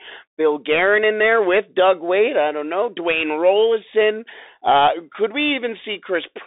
Bill Guerin in there with Doug Weight? I don't know. Dwayne Roloson. Uh, could we even see Chris